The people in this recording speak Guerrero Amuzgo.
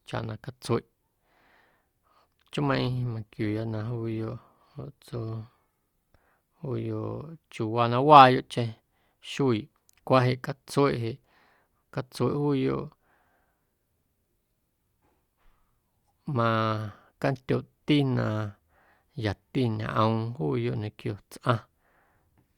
chaꞌ na catsueꞌ chmeiiⁿ manquiuuya na juuyoꞌ joꞌ tsuu juuyoꞌ chiuuwaa na waayoꞌcheⁿ xuiiꞌ cwa jeꞌ catsueꞌ jeꞌ catsueꞌ juuyoꞌ macandyooꞌti na yati ñꞌoom juuyoꞌ ñequio tsꞌaⁿ